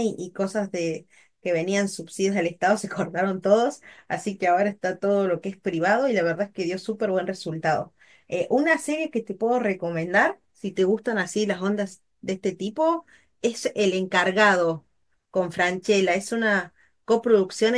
y, y cosas de que venían subsidios del Estado se cortaron todos, así que ahora está todo lo que es privado y la verdad es que dio súper buen resultado. Eh, una serie que te puedo recomendar, si te gustan así las ondas de este tipo, es El Encargado con Franchella. Es una coproducción